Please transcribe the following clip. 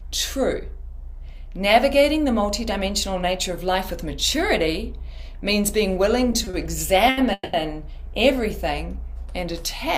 true. Navigating the multi-dimensional nature of life with maturity means being willing to examine everything and